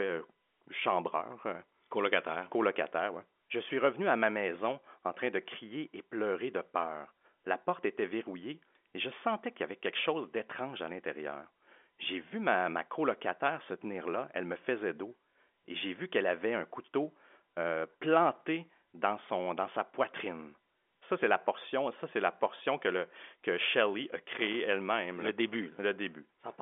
fait, chambreur. colocataire. Colocataire, oui. Je suis revenu à ma maison en train de crier et pleurer de peur. La porte était verrouillée, et je sentais qu'il y avait quelque chose d'étrange à l'intérieur. J'ai vu ma, ma, colocataire se tenir là, elle me faisait dos, et j'ai vu qu'elle avait un couteau euh, planté dans, son, dans sa poitrine. Ça, c'est la portion, ça, c'est la portion que, le, que Shelley a créée elle-même. Le début. Le début. Ça